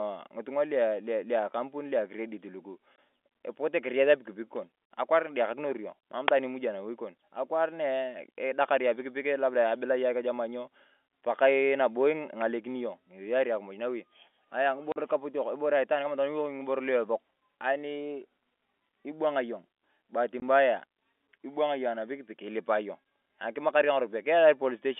ng'itung'a lu akampun lu lua akredit luku. Epute kirikasi apikpik ko. Akwaar na edekakinor yong, emam itwaan imuji nawi kon. Akwaar nee eeh edakaror yong apikpik kon tibilai akeju kori nyo pakaa nabo ing’alekini yong, ng'esi iyarea akimuj nawi. Ayaa ng'iboro lukapotik, ibere aitwaan, kamaa tokona lua esok, inwang yong baati mbayaa, ibwang yong anapikpik ilipae yong ani kiyakar yong ng'aropiyae kiyar polis steshen